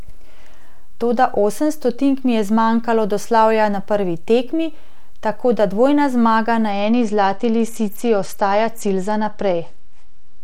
Toda osem stotink mi je zmanjkalo do slavja na prvi tekmi, tako da dvojna zmaga na eni Zlati lisici ostaja cilj za naprej.